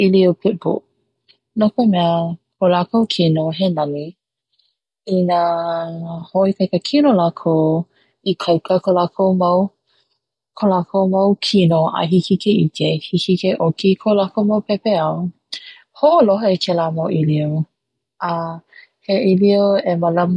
ʻilio Pitbull no ka mea ko lakou kino he nani, ina hoʻoikaika kino lakou ikaika ko lakou mau ko lakou mau kino a hiki ke ʻike, hiki ke ʻoki i ko lakou mau pepeiao, hoʻolohe kela mau ʻilio a he ʻilio e malama